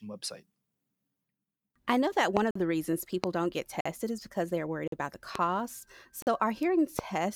website. I know that one of the reasons people don't get tested is because they're worried about the cost. So, are hearing tests